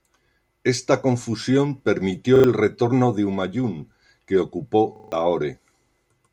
Esta confusión permitió el retorno de Humayun que ocupó Lahore.